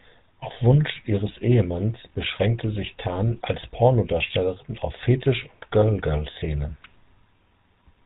Auf Wunsch ihres Ehemanns beschränkte sich Tan als Pornodarstellerin auf Fetisch- und Girl-Girl-Szenen.